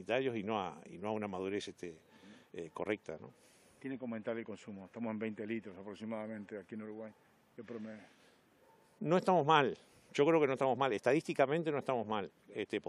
sanitarios y no a, una madurez este, eh, correcta. Tiene que aumentar el consumo. Estamos en 20 litros aproximadamente aquí en Uruguay. ¿Qué promedio? No estamos mal. Yo creo que no estamos mal. Estadísticamente no estamos mal. Este,